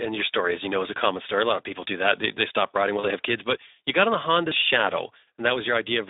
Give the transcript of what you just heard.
your story, as you know, is a common story. A lot of people do that. They, they stop riding while they have kids, but you got on the Honda Shadow, and that was your idea of